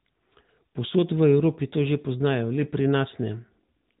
Povsod v Evropi to že poznajo, le pri nas ne.